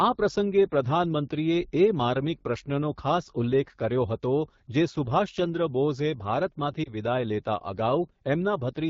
આ પ્રસંગે પ્રધાનમંત્રીએ એ માર્મિક પ્રશ્રનો ખાસ ઉલ્લેખ કર્યો હતો, જે સુભાષચંદ્ર બોઝે ભારતમાંથી વિદાય લેતા અગાઉ એમના ભત્રીજા